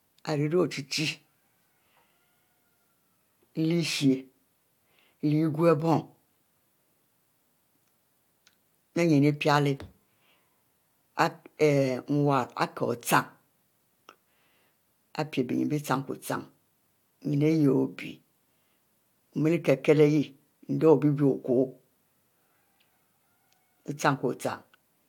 ari leh ochie-chie lehishieh leh egu bon leh nine ipiele nwarr ari kie ochin ari pie benyin bie chin-ko chin nyin ari wu obie omele kie-kiele ayeh, endieh obie-bie ochu echin kue ehin